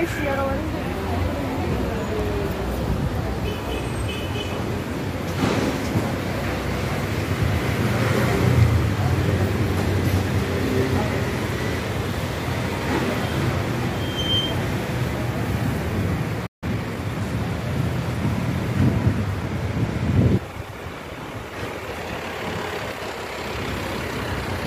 Seattle.